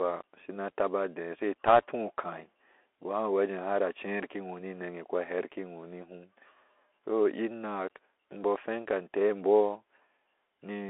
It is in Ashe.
ba shina taba ba deh ba sai titiyɔɔ ukai baha wejeh sai tatiyɔɔ nihom so onak ibou hwedke atehbɔɔ